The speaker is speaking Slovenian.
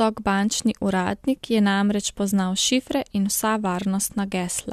bančni uradnik je namreč poznal šifre in vsa varnostna gesla.